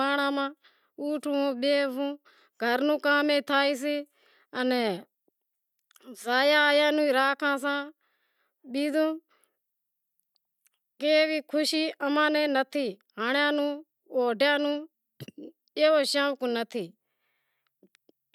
زایا آیا نوں بھی راکھاں ساں، ایوی خوشی اماں نیں نتھی کھاواں نوں اوڈھیاں نوں ایوو شوق نتھی۔